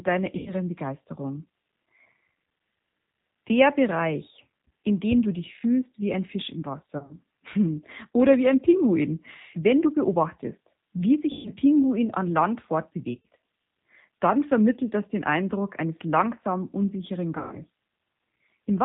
deiner inneren Begeisterung. Der Bereich, in dem du dich fühlst wie ein Fisch im Wasser oder wie ein Pinguin. Wenn du beobachtest, wie sich Pinguin an Land fortbewegt, dann vermittelt das den Eindruck eines langsamen, unsicheren Ganges. Im